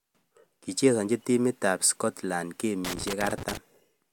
Kichezonchi timit ap scotland kemishek 40.